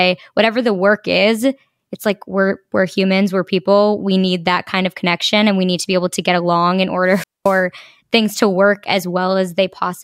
whatever the work is it's like we're we're humans we're people we need that kind of connection and we need to be able to get along in order things to work as well as they possibly